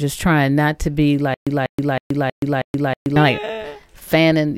just trying not to be like know like fanning